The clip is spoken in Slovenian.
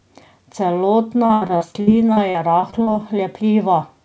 Celotna rastlina je rahlo lepljiva.